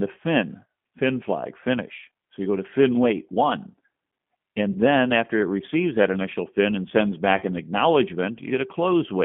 a fin, fin flag, finish. So you go to fin wait one. And then after it receives that initial fin and sends back an acknowledgement, you get a close